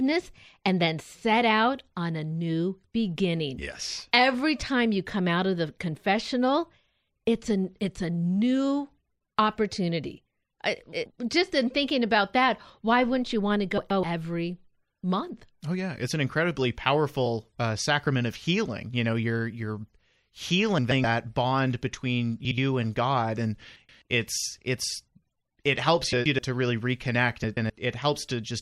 and then set out on a new beginning. Yes. Every time you come out of the confessional, it's a, it's a new opportunity just in thinking about that, why wouldn't you want to go every month? Oh yeah, it's an incredibly powerful uh, sacrament of healing. You know, you're you're healing that bond between you and God, and it's it's it helps you to to really reconnect and it it helps to just